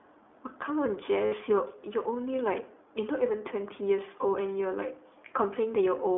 oh come on jace you're you're only like you're not even twenty years old and you are like complain that you are